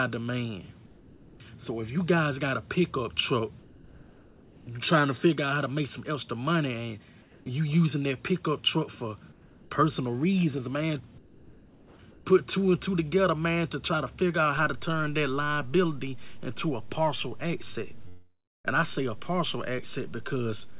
demand. So if you guys got a pickup truck, trying to figure out how to make some extra money and you using that pickup truck for personal reasons, man, put two and two together, man, to try to figure out how to turn that liability into a partial asset. And I say a partial asset because